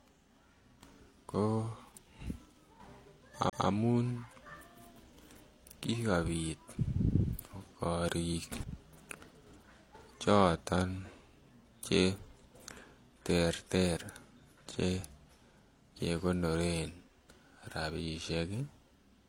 ko amun kikopit korik choton che terter che kegonoren rabishek ii